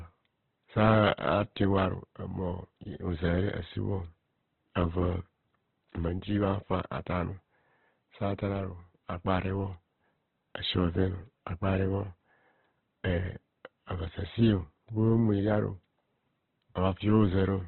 saha eto iwaru ahumo hozare asebho ava ahumo aji bhafa a tarn satarnary akpare asi bho veno akpare bho eh ava se se gworomoiraru ava fi bha hozar